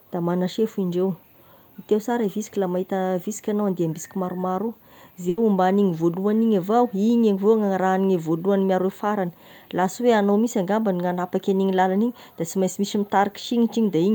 da magna sefo indreo, hinteo sara i visika la mahita visika anao na andiam-bisika maromaro io, zay ombanin'igny voalohagny avao igny avao no arahagny voalohagny miaro farany, la sy hoe enao mihisy angaha no manapaka agniny lalagna igny, da sy mainsy misy mitariky signitry igny da igny